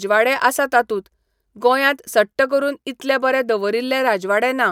राजवाडे आसा तातूंत, गोंयांत सट्ट करून इतले बरे दवरिल्ले राजवाडे ना.